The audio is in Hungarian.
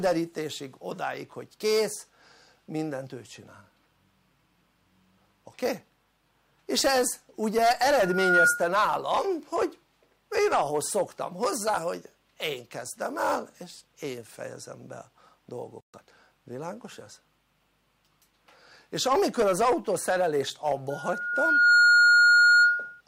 felderítésig odáig hogy kész mindent ő csinál oké? Okay? és ez ugye eredményezte nálam hogy én ahhoz szoktam hozzá hogy én kezdem el és én fejezem be a dolgokat világos ez? és amikor az autószerelést abba hagytam